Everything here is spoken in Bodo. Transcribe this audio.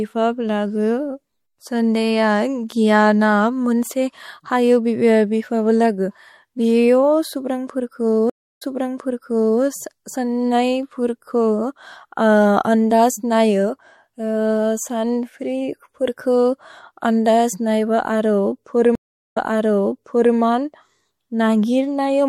बिफब् लगु। सोन्देअ गिअ न्प् मुन्से हय बिफब् लगु। भियो सुब्रन्ग्पुर्कु सन्नैपुर्कु अन्दस् न्इअ। सन्नैपुर्कु अन्दस् न्इव अरो पुर्मन् न्गिर् न्इअ